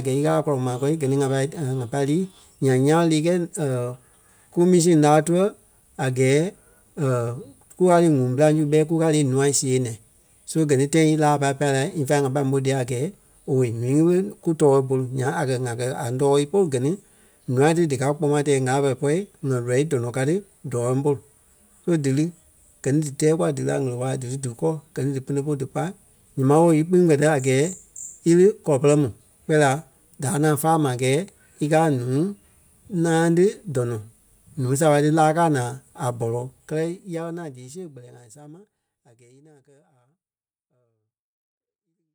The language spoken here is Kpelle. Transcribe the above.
gɛɛ í Ɣâla kɔlɔ maa kɔ́ri gɛ ni ŋa pâi ŋa pâi lii nyaŋ ńyãa ɓé líi kɛi kú misi láa túɛ a gɛɛ kukaa líi ŋuŋ pîlaŋ su bɛ kukaa líi nûa siɣei naa. So gɛ ni tãi í láa a pai pâi lai in fact ŋa pâi môi dia a gɛɛ owei ǹúu ŋí ɓé kú too bôlu nyaŋ a kɛ̀ ŋa kɛ́ a tɔ́oi ípolu gɛ ni nûa ti díkaa kpɔ́ maa tɛɛ Ɣâla pɛrɛ pɔ́ ŋá lɔii dɔnɔ ká ti dɔɔi pôlu. So dí lí, gɛ ni dí tɛɛ kûa dí lí a ŋ̀ele-wala dí lí Dukɔ gɛ ni dí pene polu dí pai ǹyɛɛ ma owei íkpîŋ kpɛ́tɛ a gɛɛ íli kɔlɔ pɛrɛ mu kpɛɛ la daa ŋaŋ fáa ma a gɛɛ í kaa a ǹúu náaŋ ti dɔnɔ. Ǹúui saaɓa ti láa kaa naa a bɔlɔ. Kɛlɛ ya ɓé ŋaŋ dí í siɣe kpɛlɛɛ ŋai sama a gɛɛ í ŋaŋ kɛ́ a íli